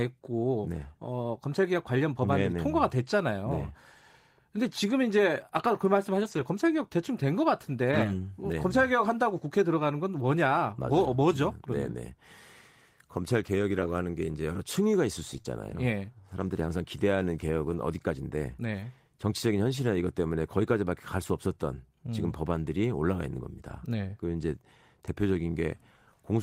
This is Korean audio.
됐고 네. 어, 검찰 개혁 관련 법안이 네네. 통과가 네. 됐잖아요. 네. 근데 지금 이제 아까 그 말씀하셨어요. 검찰 개혁 대충 된 것 같은데 음, 뭐 네, 검찰 네. 개혁 한다고 국회 들어가는 건 뭐냐? 뭐 뭐죠? 네, 네. 검찰 개혁이라고 하는 게 이제 여러 층위가 있을 수 있잖아요. 예. 사람들이 항상 기대하는 개혁은 어디까지인데 네. 정치적인 현실이나 이것 때문에 거기까지밖에 갈 수 없었던 지금 음. 법안들이 올라가 있는 겁니다. 네. 그 이제 대표적인 게